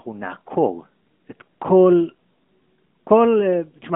אנחנו נעקור את כל, כל, אה, תשמע,